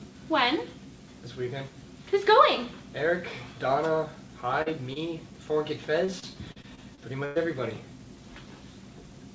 When? This weekend. Who's going? Eric, Donna, Hyde, me, Foreign Kid Fez, pretty much everybody.